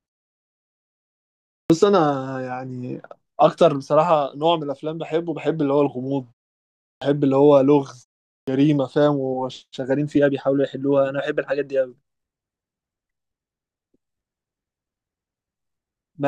بص انا يعني اكتر بصراحه نوع من الافلام بحبه بحب اللي هو الغموض بحب اللي هو لغز جريمه فاهم وشغالين فيها بيحاولوا يحلوها انا بحب الحاجات دي قوي